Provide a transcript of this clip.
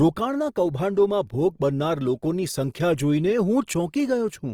રોકાણના કૌભાંડોમાં ભોગ બનનાર લોકોની સંખ્યા જોઈને હું ચોંકી ગયો છું.